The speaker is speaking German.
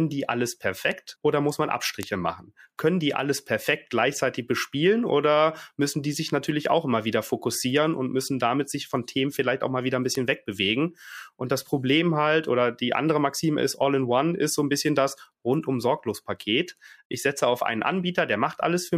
die alles perfekt oder muss man Abstriche machen? Können die alles perfekt gleichzeitig bespielen oder müssen die sich natürlich auch immer wieder fokussieren und müssen damit sich von Themen vielleicht auch mal wieder ein bisschen wegbewegen? Und das Problem halt oder die andere Maxime ist, All-in-One ist so ein bisschen das rundum sorglos Paket. Ich setze auf einen Anbieter, der macht alles für